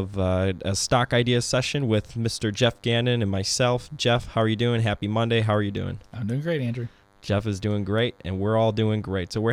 uh, a stock idea session with Mr. Geoff Gannon and myself. Geoff, how are you doing? Happy Monday. How are you doing? I'm doing great, Andrew. Geoff is doing great, and we're all doing great. So we're